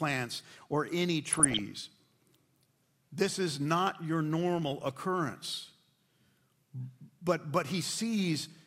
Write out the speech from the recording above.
plants or any trees. This is not your normal occurrence. But, but he sees